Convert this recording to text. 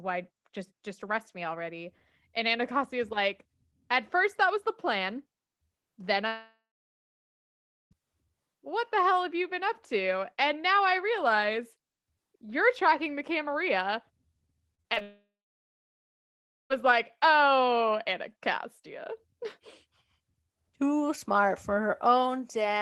Why just just arrest me already? And Anacostia is like, At first that was the plan. Then what the hell have you been up to? And now I realize you're tracking the Camarilla and was like, oh, Anacostia. Too smart for her own